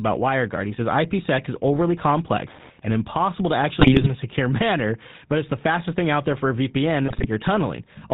about WireGuard. He says IPsec is overly complex and impossible to actually use in a secure manner, but it's the fastest thing out there for a VPN and secure tunneling.